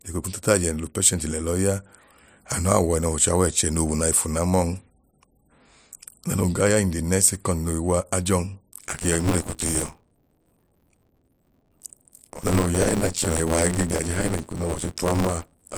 leko kunu tatajẹ l'upatienti lẹ lọọ ya anaa wọ ẹnọọwọicho ẹchẹ no owu naifu na mọọn, ọda noo ga ya in the next second noi waa ajọọn ake yọi nmleiku tiiyọ ọda noo ya ẹẹn'achalẹwa ige gajihayi neko nọwọicho tuwan maa